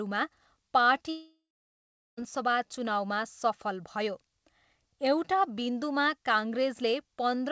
party सभा चुनाउमा सफल भयो, एउटा बिन्दुमा, काङ्ग्रेसले